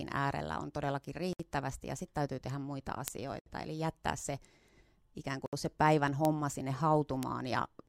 äärellä on todellakin riittävästi ja sitten täytyy tehdä muita asioita. Eli jättää se ikään kuin se päivän homma sinne hautumaan ja,